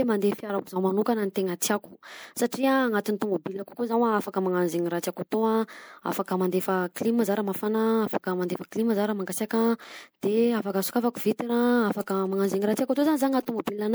mandeha fiarako zaho manokana tena tiàko satria agnatin'nyy tomobilako akao zaho a afaka magnano zegny raha tiàko atao a afaka mandefa clim zah raha mafana afaka mandefa clime zah raha mangasiaka de afaka sokafako vitre a afaka magnano zegny raha tiàko atao zany zah agnaty tomobilanahy